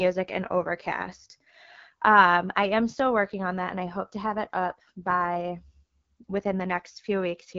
Music, and Overcast. Um, I am still working on that, and I hope to have it up by within the next few weeks